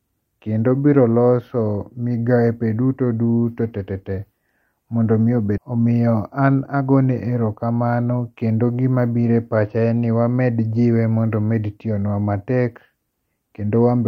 kendo obiro loso migape duto duto tetete mondo omi obed omiyo an agoyone erokamano kendo gima biro e pacha en ni wamed jiwe mondo omed tiyonwa matek kendo wambe